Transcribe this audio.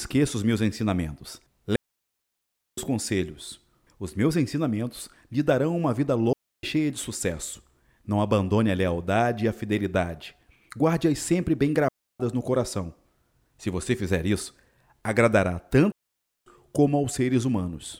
esqueça os meus ensinamentos. conselhos. Os meus ensinamentos lhe darão uma vida longa cheia de sucesso. Não abandone a lealdade e a fidelidade. Guarde-as sempre bem gravadas no coração. Se você fizer isso, agradará tanto como aos seres humanos.